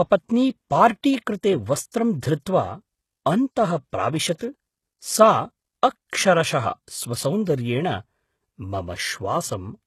पत्नी पार्टि कृते वस्त्रं धृत्वा अन्तः प्राविशत्, सा अक्षरशः स्वसौन्दर्येण मम श्वासम्